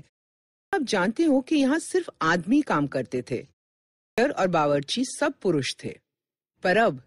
आप जानते हो कि यहाँ सिर्फ आदमी काम करते थे वेटर और बावर्ची सब पुरुष थे पर अब